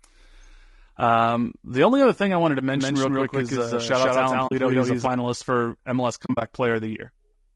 um, the only other thing I wanted to mention real quick is uh, shout out to Alan Pulido. He's a finalist for MLS Comeback Player of the Year.